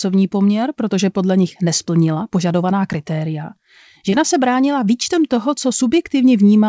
pracovní poměr, protože podle nich nesplnila požadovaná kritéria, žena se bránila výčtem toho, co subjektivně vnímala